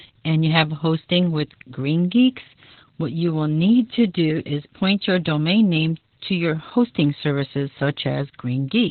and you have hosting with GreenGeeks, what you will need to do is point your domain name to your hosting services such as GreenGeeks.